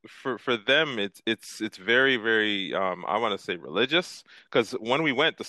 For for them, it's it's it's very very um, I want to say religious because when we went, the